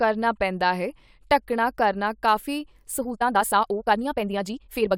ਕਰਨਾ ਪੈਦਾ ਹੈ ਢੱਕਣਾ ਕਰਨਾ ਕਾਫੀ ਸਹੂਲਤਾਂ ਦਾ ਸਾ ਉਹ ਕਰਨੀਆਂ ਪੇੈਦੀਆਂ ਜੀ ਫੇਰ